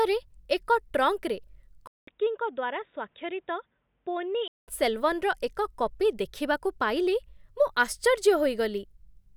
ଏକ ଟ୍ରଙ୍କରେ କଲ୍କିଙ୍କ ଦ୍ୱାରା ସ୍ୱାକ୍ଷରିତ ପୋନ୍ନିୟିନ୍ ସେଲଭାନ୍‌ର ଏକ କପି ଦେଖିବାକୁ ପାଇଲି, ମୁଁ ଆଶ୍ଚର୍ଯ୍ୟ ହୋଇଗଲି!